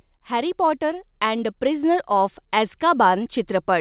Harry Potter and the Prisoner of Azkaban चित्रपट